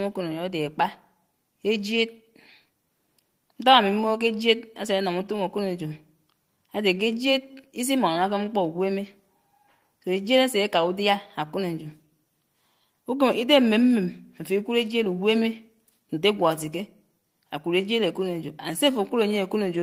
akònòjò áde ákpá, èjied. ñtak ámi mmbògò k'èjied áse ánam utòm ákònòjò áde k'èjied ísi mónóké mkpó ugwèmè, èjied ásèka udiá akònòjò ídègè mmèmmèm áf'íkud èjied ugwèmè ñte ágwó átikè. Ákud èjied akònòjò and sé áfo ákud ányè akònòjò